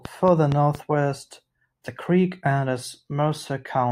further northwest, the creek enters Mercer County